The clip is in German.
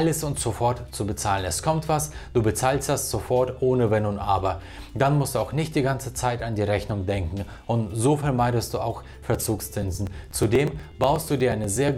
alles und sofort zu bezahlen. Es kommt was, du bezahlst das sofort ohne Wenn und Aber. Dann musst du auch nicht die ganze Zeit an die Rechnung denken und so vermeidest du auch Verzugszinsen. Zudem baust du dir eine sehr